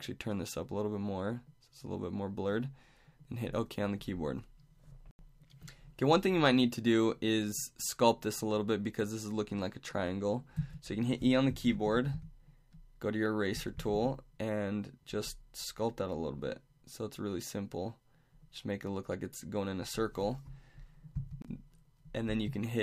actually turn this up a little bit more so it's a little bit more blurred and hit OK on the keyboard Okay, one thing you might need to do is sculpt this a little bit because this is looking like a triangle. So you can hit E on the keyboard, go to your eraser tool, and just sculpt that a little bit. So it's really simple. Just make it look like it's going in a circle. And then you can hit